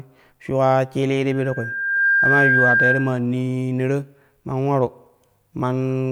shukar shili iribi ti kulim ma maa yuula teere maa minara man waru man